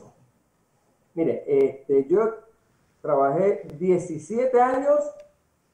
Mire, este, yo trabajé 17 años